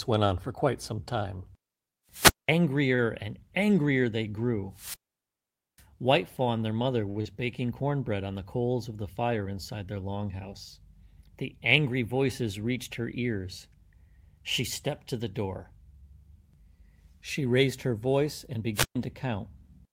went on for quite some time. Angrier and angrier they grew. White Fawn, their mother, was baking cornbread on the coals of the fire inside their longhouse. The angry voices reached her ears. She stepped to the door. She raised her voice and began to count.